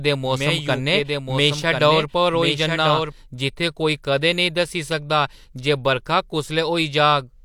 में यूके दे मौसम कन्नै म्हेशा डौर-भौर होई जन्नां जित्थै कोई कदें नेईं दस्सी सकदा जे बरखा कुसलै होई जाग।